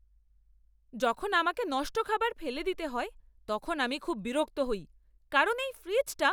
যখন আমাকে নষ্ট খাবার ফেলে দিতে হয় তখন আমি খুব বিরক্ত হই কারণ এই ফ্রিজটা